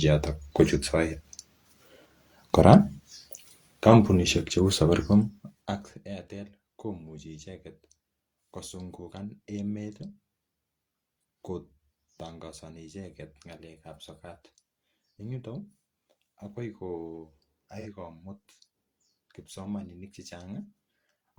choto kochut soet. Kora kompunishek cheu Safaricom ak Airtel komuchi icheget kosungukan emet kotongosani icheget ng'alekab sokat. En yuto agoi komut kipsomaninik che chang